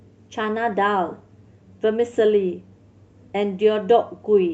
Chana Dal Vermicelli and Deodeok Gui